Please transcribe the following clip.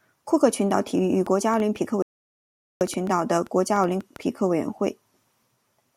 库克群岛体育与国家奥林匹克委克群岛的国家奥林匹克委员会。